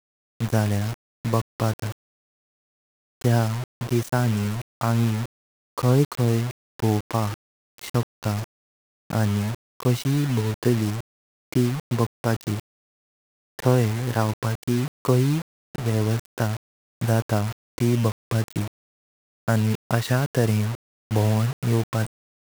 जल्या बागपाच्यो। त्या डिसाणी आमी खाई खाई भौवपाक शेकता अनी कशी भौताली ती बागपाची, तैय रावपाची कशी व्यवस्थ जातात ती बागपाची अनी आशा तेरें भौवण योवपाची।